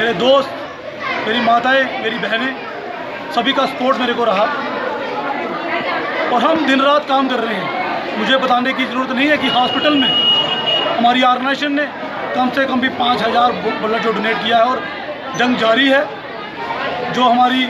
मेरे दोस्त मेरी माताएं मेरी बहनें सभी का सपोर्ट मेरे को रहा और हम दिन रात काम कर रहे हैं मुझे बताने की ज़रूरत नहीं है कि हॉस्पिटल में हमारी ऑर्गेनाइजेशन ने कम से कम भी पाँच हज़ार ब्लड जो डोनेट किया है और जंग जारी है जो हमारी